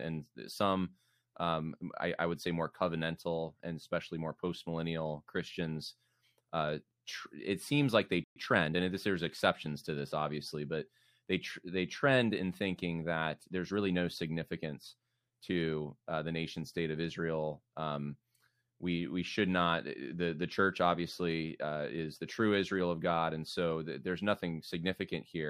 and some, um, I, I, would say more covenantal and especially more postmillennial Christians. Uh, tr- it seems like they trend, and this there's exceptions to this, obviously, but they tr- they trend in thinking that there's really no significance to uh, the nation state of Israel. Um, we we should not eh, the the church obviously uh, is the true Israel of God, and so th- there's nothing significant here.